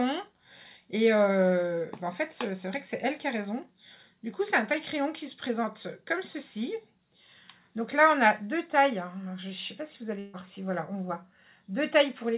Et bah, en fait, c'est vrai que c'est elle qui a raison. Du coup, c'est un taille crayon qui se présente comme ceci. Donc là, on a deux tailles. Hein. je ne sais pas si vous allez voir. Si, voilà, on voit. Deux tailles pour les